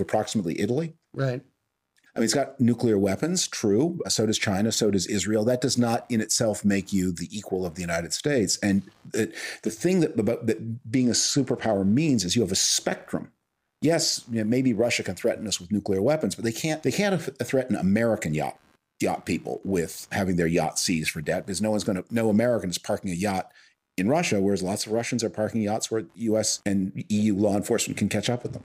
approximately Italy. Right mean, it's got nuclear weapons, true. So does China, so does Israel. That does not in itself make you the equal of the United States. And the, the thing that, about, that being a superpower means is you have a spectrum. Yes, you know, maybe Russia can threaten us with nuclear weapons, but they can't. They can't threaten American yacht yacht people with having their yacht seized for debt because no one's going to. No American is parking a yacht in Russia, whereas lots of Russians are parking yachts where U.S. and EU law enforcement can catch up with them.